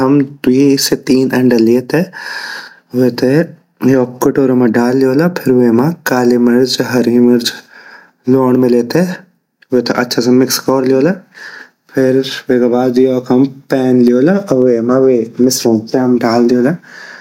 हम द्वी से तीन अंडा लये ते वेते योक कटोरा मा ढाल ल्योला अर वेमा काली मिर्च हरी मिर्च अर लवोंड़ मिले ते वेते अच्छा से मिछ कोर ल्योला अर फिर वेगा बाद हम योक पैन ल्योला अर फिर वे मिश्रणड ते डाल ल्योला